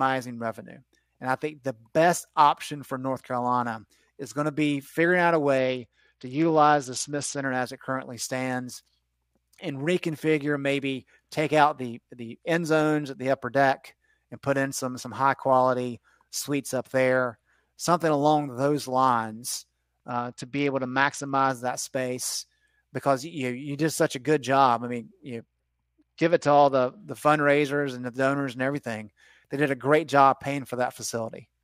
revenue. And I think the best option for North Carolina is going to be figuring out a way to utilize the Smith Center as it currently stands and reconfigure, maybe take out the the end zones at the upper deck and put in some some high quality suites up there, something along those lines uh, to be able to maximize that space because you you did such a good job. I mean, you give it to all the the fundraisers and the donors and everything. They did a great job paying for that facility.